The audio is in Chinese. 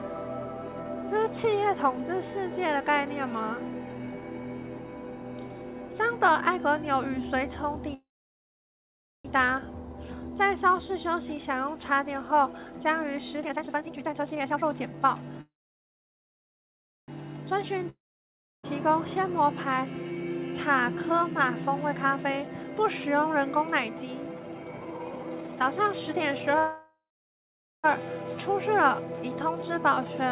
这是企业统治世界的概念吗？桑的艾格纽与随从抵达，在稍事休息、享用茶点后，将于十点三十分听取战车系列销售简报。遵循提供仙魔牌塔科马风味咖啡，不使用人工奶精。早上十点十二，出事了，已通知保全，